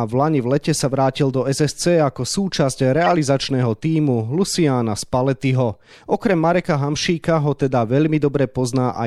v Lani v lete sa vrátil do SSC ako súčasť realizačného týmu Luciana Spaletiho. Okrem Mareka Hamšíka ho teda veľmi dobre pozná